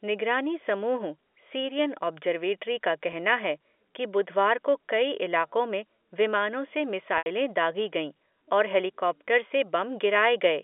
निगरानी समूह, Syrian observatory का कहना है, कि बुधवार को कई इलाक़ों में, विमानों से मिसाइलें दाग़ी गईं, और हेलिकॉप्टर से बम गिराए गए.